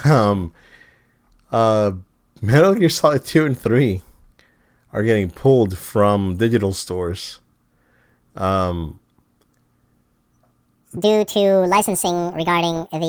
um, uh, Metal Gear Solid 2 and 3 are getting pulled from digital stores um, due to licensing regarding